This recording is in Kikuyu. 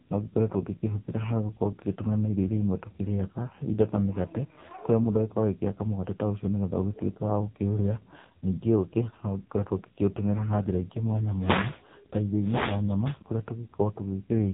no ũgĩkoretwo ũgĩkĩhuthĩra kana ũgĩtũmira na irio irĩa imwe tũgĩkĩrĩaga, indo ta mĩgate kũrĩa mũndũ agĩkoragwo agĩkĩhaka mũgate ta ũcio, nĩgetha ũgĩtũĩke wa gũkĩũrĩa. Ningĩ ũkĩ no ũgĩkoretwo ũgĩkĩũtũmĩra na njĩra ingĩ mwanya mwanya ta irio-inĩ ta nyama kũrĩa tũgĩkoragwo tũgĩkĩwĩkĩra,